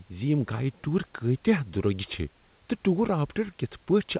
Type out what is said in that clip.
زِ یِم guided tour کۭتیاہ دروٚگۍ چِھ تہٕ ٹور آپریٹر کتھ پٲٹھۍ چھ